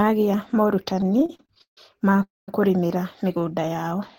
maragia morutanĩ ma kũrĩmira mĩgũnda yao